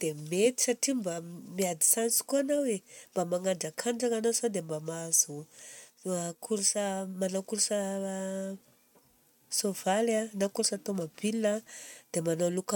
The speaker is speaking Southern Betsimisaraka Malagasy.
dia mety satria mba miady chance koa anao e. Mba magnandrakandragna anao sao dia mba mahazo course, manao course soavaly a, na course tomobile a. Dia manao loka